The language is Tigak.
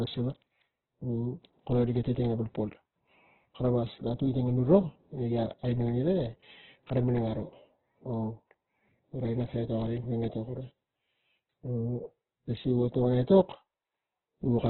lo sava kula ngan tetengina polpol e kara mas voti nganu ro gi ke keira kara minang aro gura sa ina kara etok nasi wogi tokon etok nuk puk